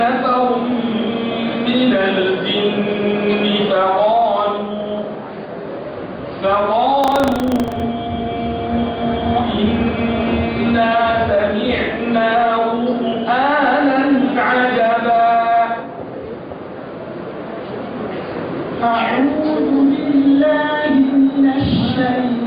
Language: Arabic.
نفر من الجن فقالوا فقالوا